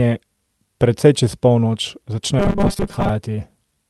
precej čez polnoč, začnejo gostje odhajati.